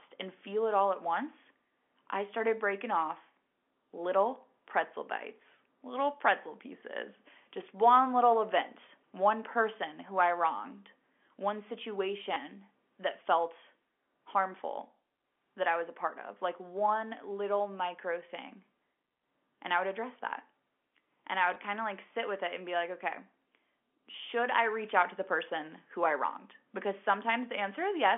and feel it all at once, I started breaking off little pretzel bites, little pretzel pieces, just one little event, one person who I wronged, one situation that felt harmful that I was a part of, like one little micro thing. And I would address that. And I would kind of like sit with it and be like, okay, should I reach out to the person who I wronged? Because sometimes the answer is yes.